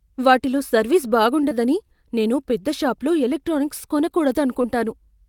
వాటిలో సర్వీస్ బాగుండదని నేను పెద్ద షాపుల్లో ఎలక్ట్రానిక్స్ కొనకూడదు అనుకుంటాను.